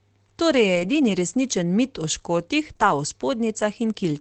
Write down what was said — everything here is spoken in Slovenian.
Torej je edini resničen mit o Škotih ta o spodnjicah in